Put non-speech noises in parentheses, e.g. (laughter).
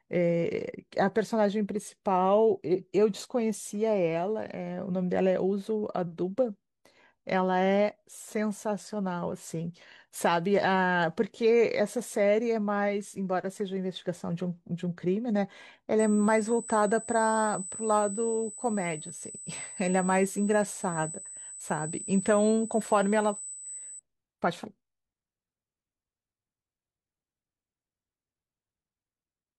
Eh, a personagem principal, eh, eu desconhecia ela, eh, o nome dela é Uso Aduba, ela é sensacional, assim, sabe? Ah, porque essa série é mais, embora seja uma investigação de um, de um crime, né? Ela é mais voltada para o lado comédia, assim. (laughs) Ela é mais engraçada, sabe? Então, conforme ela pode falar.